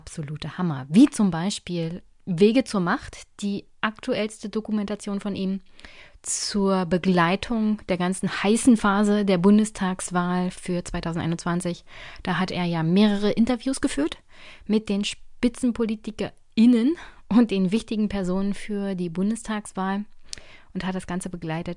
absolute Hammer. Wie zum Beispiel Wege zur Macht, die aktuellste Dokumentation von ihm zur Begleitung der ganzen heißen Phase der Bundestagswahl für 2021. Da hat er ja mehrere Interviews geführt mit den SpitzenpolitikerInnen und den wichtigen Personen für die Bundestagswahl und hat das Ganze begleitet.